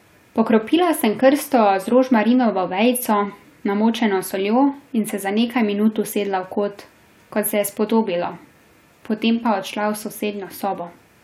Pokropila sem krsto z rožmarinovo vejico, namočeno s soljo, in se za nekaj minut usedla v kot, kot se je spodobilo, potem pa odšla v sosednjo sobo.